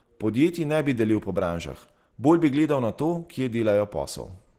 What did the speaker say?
Podjetij ne bi delil po branžah, bolj bi gledal na to, kje delajo posel.